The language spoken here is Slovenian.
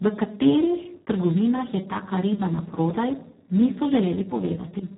V katerih trgovinah je taka riba na prodaj, niso želeli povedati.